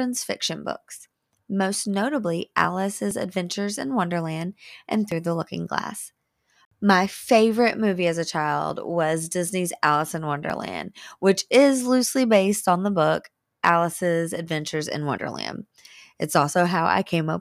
fiction books most notably Alice's Adventures in Wonderland and Through the Looking Glass. My favorite movie as a child was Disney's Alice in Wonderland, which is loosely based on the book Alice's Adventures in Wonderland. It's also how I came up